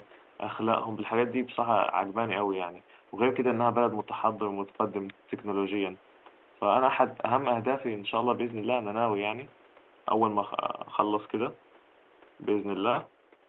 باخلاقهم بالحاجات دي بصراحه عجباني قوي يعني وغير كده انها بلد متحضر ومتقدم تكنولوجيا فانا احد اهم اهدافي ان شاء الله باذن الله انا ناوي يعني اول ما أخ- اخلص كده باذن الله